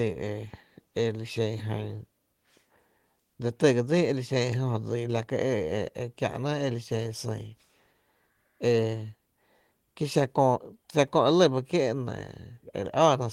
dsin e li xen jan, dse tý ga dsín e li xen jan jö dsii e kiä’na e li xen sÿÿ, e kie xa köö xa Köö e lɇ ba kié’ e nɇɇ e re áána